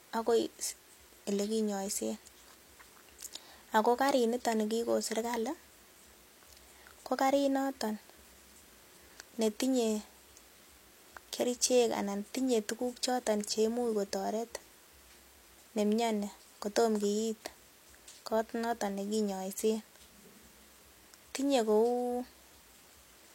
agoi ole kinyoisen. Ago karinito ni kigon serkalit kokarit noton netinye kerichek anan tinye tuguk choton cheimuch kotoret ne miani kotom kiit kot noton ne kinyoisen. Tinye kou